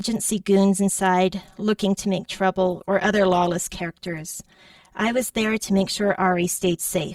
agency goons inside looking to make trouble or other lawless characters. I was there to make sure Ari stayed safe.